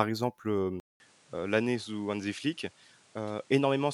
par exemple l'année sous Hansi Flick, énormément